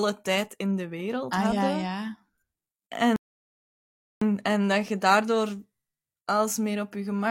tijd in de wereld ah, hadden. Ja, ja. En, en dat je daardoor alles meer op je gemak